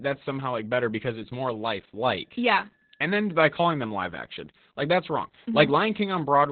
that's somehow like better because it's more lifelike. Yeah. And then by calling them live action, like that's wrong. Mm-hmm. Like Lion King on